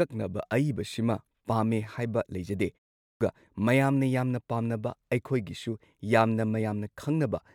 ꯑꯀꯛꯅꯕ ꯑꯌꯤꯕꯁꯤꯃ ꯄꯥꯝꯃꯦ ꯍꯥꯏꯕ ꯂꯩꯖꯗꯦ ꯑꯗꯨꯒ ꯃꯌꯥꯝꯅ ꯌꯥꯝꯅ ꯄꯥꯝꯅꯕ ꯑꯩꯈꯣꯢꯒꯤꯁꯨ ꯌꯥꯝꯅ ꯃꯌꯥꯝꯅ ꯈꯪꯅꯕ